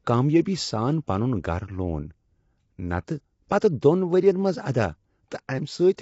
کامیٲبی سان پنن گرٕ لون نتہٕ پتہٕ دۄن ؤرین منٛز ادا تہٕ امہ سۭتۍ